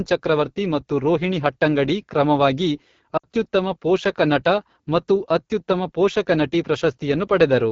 ಚಕ್ರವರ್ತಿ ಮತ್ತು ರೋಹಿಣಿ ಹಟ್ಟಂಗಡಿ ಕ್ರಮವಾಗಿ ಅತ್ಯುತ್ತಮ ಪೋಷಕ ನಟ ಮತ್ತು ಅತ್ಯುತ್ತಮ ಪೋಷಕ ನಟಿ ಪ್ರಶಸ್ತಿಯನ್ನು ಪಡೆದರು.